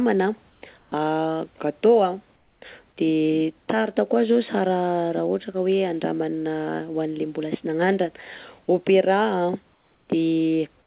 andramana: gâteau, de tarte koà zao sara raha ohatra ka hoe andramana ho an'ny le mbola tsy nagnandrana, opéra, de